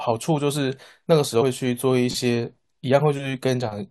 好处就是那个时候会去做一些一样会去跟你讲，